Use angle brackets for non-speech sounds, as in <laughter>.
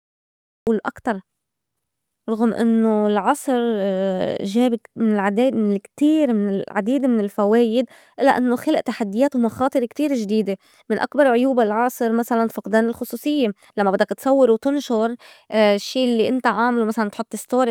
بعض عقول أكتر رُغم إنّو العصر <hesitation> جابك من العدايد من الكتير من العديد من الفوايد إلّا إنّو خلق تحديات ومخاطر كتير جديدة. من أكبر عيوب العصر مسلاً فقدان الخصوصيّة لمّا بدّك تصوّر وتنشُر <hesitation> شي الّي أنت عاملو مسلاً تحُط story